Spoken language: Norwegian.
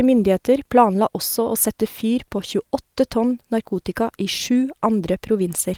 myndigheter planla også å sette fyr på 28 tonn narkotika i sju andre provinser.